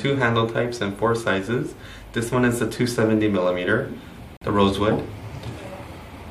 two handle types and four sizes. This one is the 270 millimeter, the rosewood,